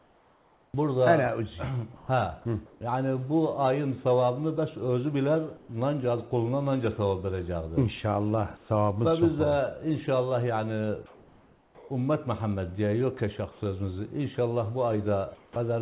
Burada Ene uzi. Şey. ha. Yani bu ayın savabını biz özü bilər, nanca qoluna nanca savab verəcəkdir. İnşallah savabımız Və çox. Və biz də inşallah yəni ümmət Məhəmməd deyə yox ki, şəxs sözümüzü. İnşallah bu ayda